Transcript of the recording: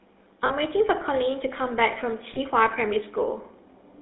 I'm waiting for Coleen to come back from Qihua Primary School